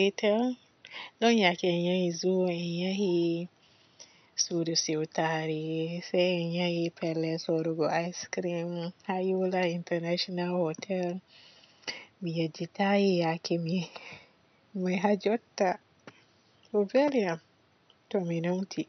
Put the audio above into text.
petel. ɗon yaake en yahi zoo, en yahi suudu siiwtare se en yaahi pellel sooɗogo ice crim haa Yola international hotel. Mi yejjitay yaake may haa jutta bo veli am to mi numti.